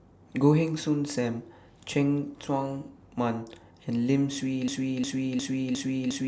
Goh Heng Soon SAM Cheng Tsang Man and Lim Swee